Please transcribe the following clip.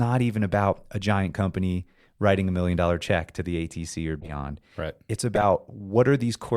not even about a giant company writing a million dollar check to the ATC or beyond. Right. It's about what are these